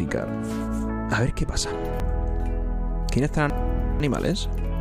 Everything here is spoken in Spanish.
A ver qué pasa. ¿Quiénes están animales?